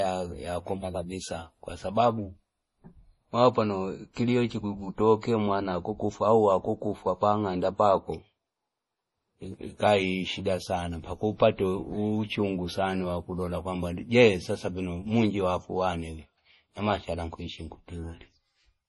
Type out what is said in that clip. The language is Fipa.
yakoma kabisa kwa sababu maana pano chilio chikutokea mwana atafua au wako atafwa pang'anda pako chikaleta chikaii shida sana mpaka upate uchungu sana uwaku lola kwamba je vino umunji wa fwa uwane vii namashala nkuishi nkuti uli <>